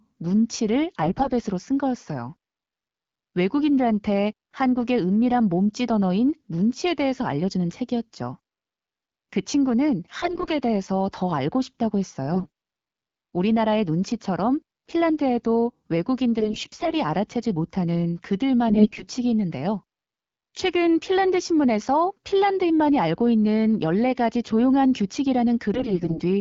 눈치를 알파벳으로 쓴 거였어요. 외국인들한테 한국의 은밀한 몸짓 언어인 눈치에 대해서 알려주는 책이었죠. 그 친구는 한국에 대해서 더 알고 싶다고 했어요. 우리나라의 눈치처럼 핀란드에도 외국인들은 쉽사리 알아채지 못하는 그들만의 규칙이 있는데요. 최근 핀란드 신문에서 핀란드인만이 알고 있는 14가지 조용한 규칙이라는 글을 읽은 뒤